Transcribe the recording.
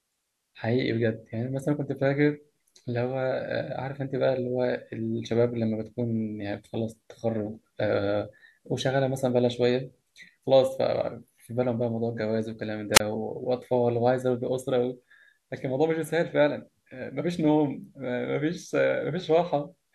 حقيقي بجد يعني مثلا كنت فاكر اللي هو آه، عارف انت بقى اللي هو الشباب لما بتكون يعني بتخلص التخرج آه، وشغاله مثلا بقى لها شويه خلاص بقى في بالهم بقى موضوع الجواز والكلام ده و- واطفال وعايزه ابني اسره و... لكن الموضوع مش سهل فعلا آه، مفيش نوم آه، مفيش آه، مفيش راحه